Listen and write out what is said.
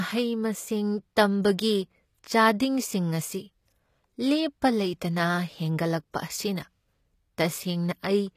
ꯃꯍꯩ ꯃꯁꯤꯡ ꯇꯝꯕꯒꯤ ꯆꯥꯗꯤꯡꯁꯤꯡ ꯑꯁꯤ ꯂꯦꯞꯄ ꯂꯩꯇꯅ ꯍꯦꯟꯒꯠꯂꯛꯄ ꯑꯁꯤꯅ ꯇꯁꯦꯡꯅ ꯑꯩ